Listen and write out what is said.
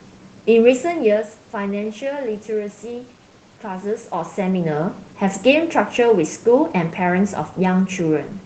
in recent years financial literacy classes or seminar have gained traction with school and parents of young children